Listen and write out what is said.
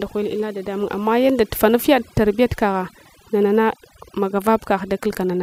ghoyul ila da damung amma yanda fanuvyad tutarbiya tukagha na nana mavagab kagh dakulka nana